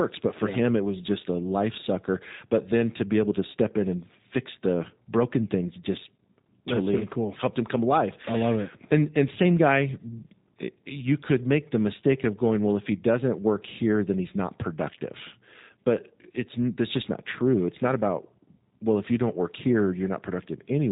works, but for yeah. him it was just a life sucker. But then to be able to step in and fix the broken things just totally so cool. helped him come alive. I love it. And and same guy you could make the mistake of going, well, if he doesn't work here, then he's not productive. But it's that's just not true. It's not about well, if you don't work here, you're not productive anywhere.